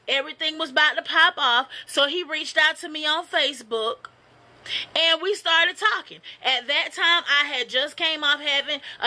everything was about to pop off, so he reached out to me on Facebook and we started talking. At that time, I had just came off having a